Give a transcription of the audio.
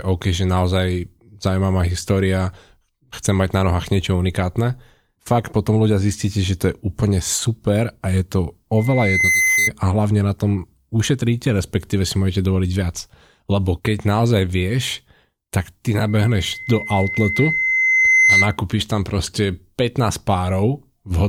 OK, že naozaj zaujímavá história, chcem mať na nohách niečo unikátne. Fakt potom ľudia zistíte, že to je úplne super a je to oveľa jednoduchšie a hlavne na tom ušetríte, respektíve si môžete dovoliť viac. Lebo keď naozaj vieš, tak ty nabehneš do outletu a nakúpiš tam proste 15 párov v